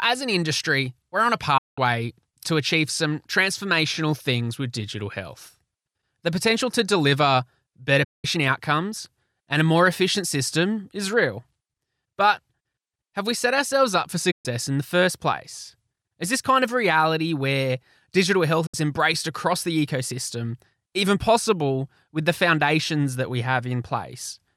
as an industry, we're on a pathway to achieve some transformational things with digital health. The potential to deliver better patient outcomes and a more efficient system is real. But have we set ourselves up for success in the first place? Is this kind of reality where digital health is embraced across the ecosystem even possible with the foundations that we have in place?